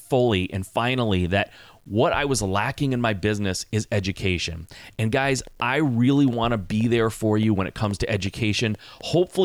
fully and finally that what I was lacking in my business is education. And guys, I really want to be there for you when it comes to education. Hopefully,